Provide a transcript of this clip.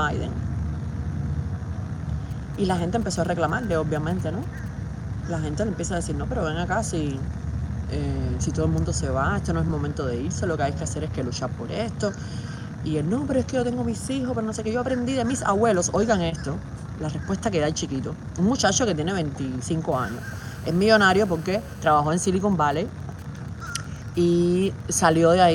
Biden. Y la gente empezó a reclamarle, obviamente, ¿no? La gente le empieza a decir, no, pero ven acá, si, eh, si todo el mundo se va, esto no es momento de irse, lo que hay que hacer es que luchar por esto. Y él, no, pero es que yo tengo mis hijos, pero no sé qué. Yo aprendí de mis abuelos. Oigan esto, la respuesta que da el chiquito. Un muchacho que tiene 25 años. Es millonario porque trabajó en Silicon Valley y salió de ahí,